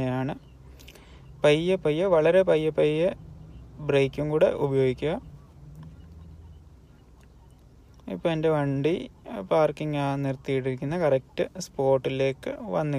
തന്നെയാണ് പയ്യെ പയ്യെ വളരെ പയ്യെ പയ്യെ ബ്രേക്കും കൂടെ ഉപയോഗിക്കുക ഇപ്പോൾ എൻ്റെ വണ്ടി പാർക്കിംഗ് ആ നിർത്തിയിട്ടിരിക്കുന്ന കറക്റ്റ് സ്പോട്ടിലേക്ക് വന്നു